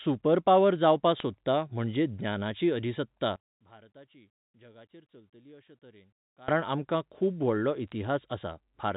super power जावपा सोदता म्हणजे ज्ञानाची अधिसत्ता, भारताची, जगाचेर चलतली अशे तरेन, कारण आमकां खूब व्हडलो इतिहास आसा, भारताक